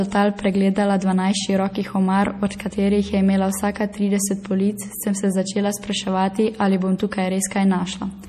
tal pregledala dvanajst širokih omar, od katerih je imela vsaka trideset polic, sem se začela spraševati, ali bom tukaj res kaj našla.